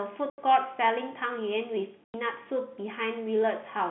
food court selling Tang Yuen with Peanut Soup behind Willard's house